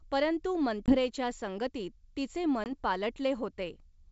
परंतु मंथरेच्या संगतीत तिचे मन पालटले होते.